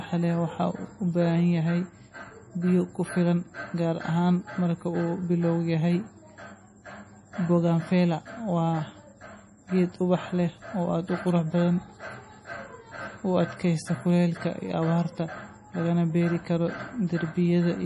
leh. wuxuuna u baahan yahay biyo badan, gaar ahaan markuu bilow yahay( Bougainvillea )waa geed ubax leh oo dhala midabyo dhalaalaya, qurux badan, oo ku koraya